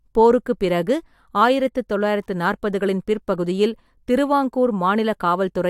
போருக்குப் பிறகு, ஆயிரத்து தொள்ளாயிரத்து நாற்பதுகளின் பிற்பகுதியில் திருவாங்கூர் மாநில காவல்துறையில்